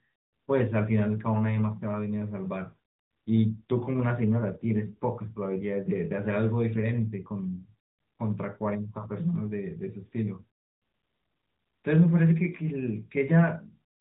pues al final cada nadie más te va a venir a salvar. Y tú como una señora tienes pocas probabilidades de, de hacer algo diferente con, contra 40 personas de, de ese estilo. Entonces me parece que, que, el- que ella,